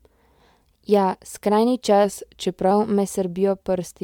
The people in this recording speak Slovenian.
Ja, skrajni čas, čeprav me srbijo prsti.